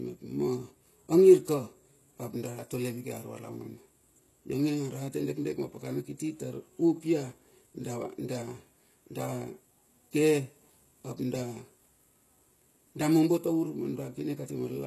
mep ma ngir ka da tole vake ar valaun ono. Iongeng arate dekdek ma pakana kiti tar u up ia, da ke ap da mombo taur manunda kine kati ma